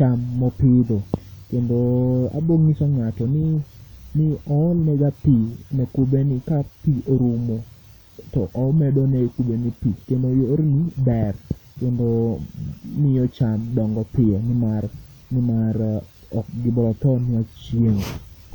cham mopidho. Kendo abong'iso ng'ato ni oolnega pi ne kube ni ka pi orumo to omedo ne kube ni pi. Kendo yorni ber kendo miyo cham dongo piyo nimar nimar okgibotho miyo chiemo.